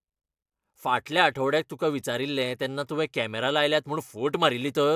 ? फाटल्या आठवड्याक तुका विचारिल्लें तेन्ना तुवें कॅमरा लायल्यात म्हूण फट मारिल्ली तर?